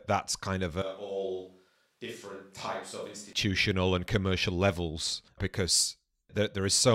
that's kind of all different types of institutional and commercial levels because there, there is so